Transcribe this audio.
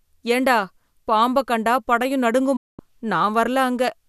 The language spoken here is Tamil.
ஏன்டா பாம்பைக் கண்டா படையும் நடுங்குமாம், நான் வரல அங்க.